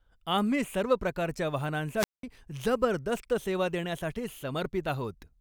आम्ही सर्व प्रकारच्या वाहनांसाठी जबरदस्त सेवा देण्यासाठी समर्पित आहोत.